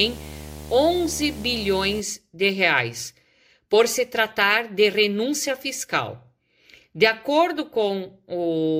em 11 bilhões de reais, por se tratar de renúncia fiscal. De acordo com o